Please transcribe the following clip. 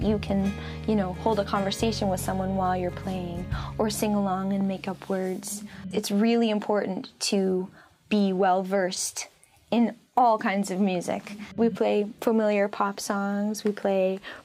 you can, you know, hold a conversation with someone while you're playing or sing along and make up words. It's really important to be well versed in all kinds of music. We play familiar pop songs, we play